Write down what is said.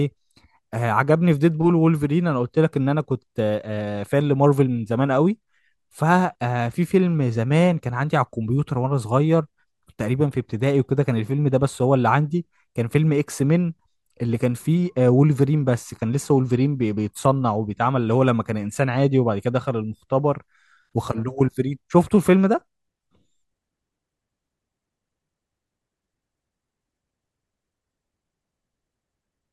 ايه آه، عجبني في ديد بول وولفرين انا قلت لك ان انا كنت آه، آه، فان لمارفل من زمان قوي ففي فيلم زمان كان عندي على الكمبيوتر وانا صغير كنت تقريبا في ابتدائي وكده كان الفيلم ده بس هو اللي عندي كان فيلم اكس مين اللي كان فيه آه، وولفرين بس كان لسه وولفرين بي- بيتصنع وبيتعمل اللي هو لما كان انسان عادي وبعد كده دخل المختبر وخلوه وولفرين شفتوا الفيلم ده